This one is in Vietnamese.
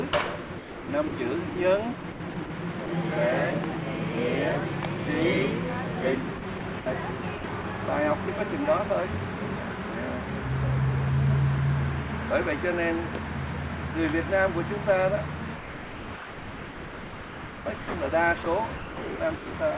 năm chữ nhấn để nghĩa trí định nói học chỉ có chừng đó thôi dạ. bởi vậy cho nên người Việt Nam của chúng ta đó nói chung là đa số người Việt Nam chúng ta